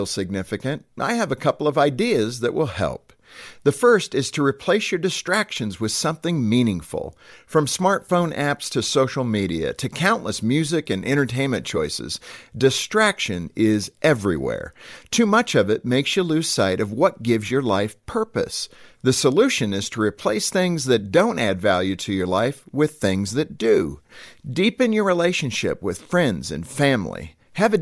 significant, I have a couple of ideas that will help. The first is to replace your distractions with something meaningful. From smartphone apps to social media to countless music and entertainment choices, distraction is everywhere. Too much of it makes you lose sight of what gives your life purpose. The solution is to replace things that don't add value to your life with things that do. Deepen your relationship with friends and family. Have a